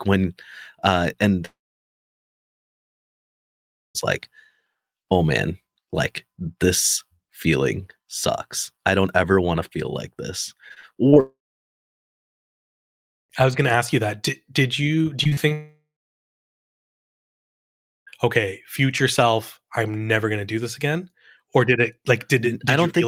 when, uh, and was like, oh man, like this feeling sucks. I don't ever want to feel like this or I was going to ask you that. Did, did you do you think Okay, future self, I'm never going to do this again. Or did it like did it? Did I don't think